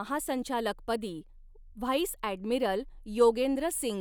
महासंचालकपदी vice admiral Yogendra Singh